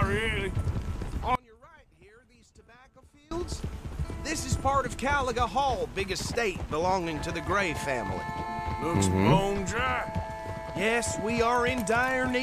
really. On your right here, these tobacco fields? This is part of Calaga Hall, big estate belonging to the Gray family. Looks mm -hmm. bone dry. Yes, we are in dire